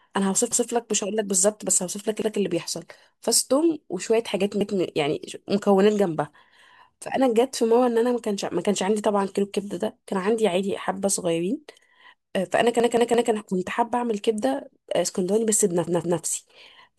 انا هوصف لك مش هقول لك بالظبط بس هوصف لك اللي بيحصل فص توم وشويه حاجات م... يعني ش- مكونات جنبها فانا جت في مره ان انا ما كانش ما كانش عندي طبعا كيلو الكبده ده كان عندي عادي حبه صغيرين آه، فانا كان كنت حابه اعمل كبده آه، اسكندراني بس بنفسي